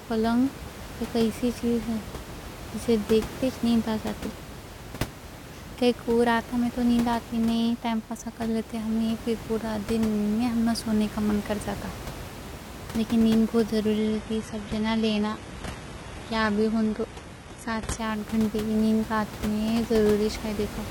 پلنگ ایک ایسی چیز ہے جسے دیکھتے نیند آ جاتی۔ ایک رات میں تو نیند آتی نہیں، ٹائم پاس کر لیتے، پھر پورا دن نیند آتی ہے، نیند آتی ہے۔ پورا دن میں سونے کا من کر جاتا۔ لیکن نیند بہت ضروری رہتی۔ پورا دن میں سونے کا من کر جاتا، لیکن نیند بہت ضروری رہتی۔ رات میں سات سے آٹھ گھنٹے کی نیند ضروری ہے، دیکھو۔